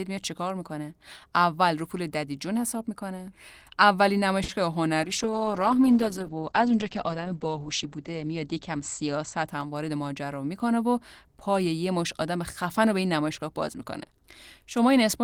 میاد چیکار میکنه اول رو پول ددی جون حساب میکنه اولی نمایشگاه هنریشو راه میندازه و از اونجا که آدم باهوشی بوده میاد یکم سیاست هم وارد ماجرا میکنه و پای یه مش آدم خفن رو به این نمایشگاه باز میکنه شما این اسما